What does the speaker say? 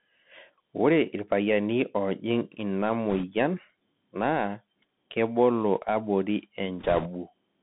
ore irpayiani oojing' ina moyian naa kebolo abori enchabu.